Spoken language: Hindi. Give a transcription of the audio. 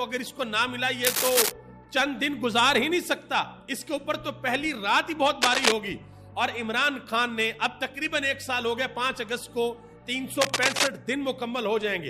अगर इसको ना मिला ये तो चंद दिन गुजार ही नहीं सकता इसके ऊपर तो पहली रात ही बहुत बारी होगी और इमरान खान ने अब तकरीबन एक साल हो गया पांच अगस्त को तीन दिन मुकम्मल हो जाएंगे